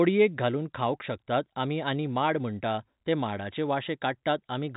कोडयेक घालून खावंक शकतात आमी आनी माड म्हणटा, ते माडाचे वाशे काडटात आमी